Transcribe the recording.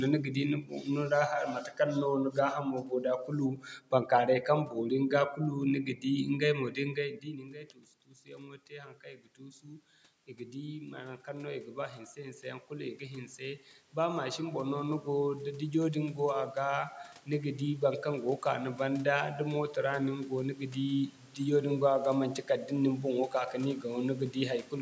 ni ga di ni bon mera haŋkaŋ no ni gaa hamo goo da kulu, baŋkaaray kaŋ boori ni ga kulu, ni ga di ɲgay mo din ɲgay, da i na ɲgay tuusu-tuusu yaŋo te haŋkaŋ i ga tuusu, i ga di ma haŋkaŋ no i ga ba hinse-hinse yaŋ kulu i ga hinse. Baa mashin boŋ no ni go da dijo din go a gaa, ni ga di baŋkaŋ go ka ni banda, da mooto ra no ni go ni ga di dijo din go a ga manci kala da ni'nin boŋo ka'ka nigaw, niga di haikulu